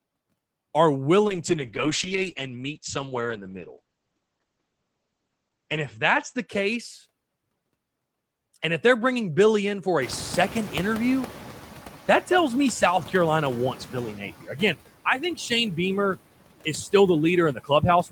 are willing to negotiate and meet somewhere in the middle. And if that's the case, and if they're bringing Billy in for a second interview, that tells me South Carolina wants Billy Napier. Again, I think Shane Beamer is still the leader in the clubhouse